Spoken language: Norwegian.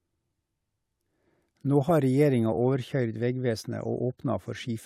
Nå har regjeringa overkøyrd vegvesenet og opna for